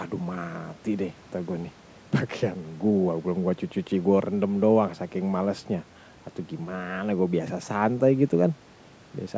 Waduh mati deh, pakaian gue. Belum gue cuci-cuci, gue rendam doang saking malesnya. Atau gimana gue biasa santai gitu kan. Biasa